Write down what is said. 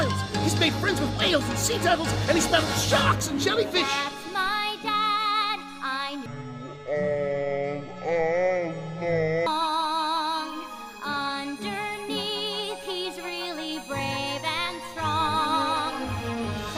He's made friends with whales and sea turtles, and he's battled sharks and jellyfish.